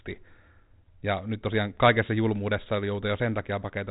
Ja nyt tosiaan kaikessa julmuudessa joutuu jo sen takia paketoimaan,